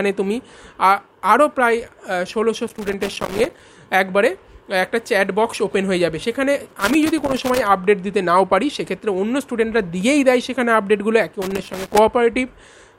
তুমি আরও প্রায় ষোলোশো স্টুডেন্টের সঙ্গে একবারে একটা চ্যাট বক্স ওপেন হয়ে যাবে সেখানে আমি যদি কোনো সময় আপডেট দিতে নাও পারি সেক্ষেত্রে অন্য স্টুডেন্টরা দিয়েই দেয় সেখানে আপডেটগুলো একে অন্যের সঙ্গে কোঅপারেটিভ